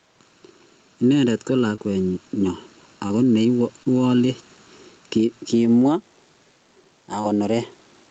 Inendet ko lakwenyon ago ne iwolech," kimwa Okunoren.